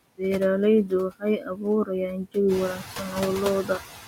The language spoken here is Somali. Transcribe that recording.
Beeraleydu waxay abuurayaan jawi wanaagsan oo lo'da.